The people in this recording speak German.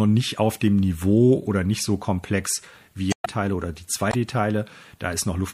nicht auf dem Niveau oder nicht so komplex wie 3D-Teile oder die 2D-Teile. Da ist noch Luft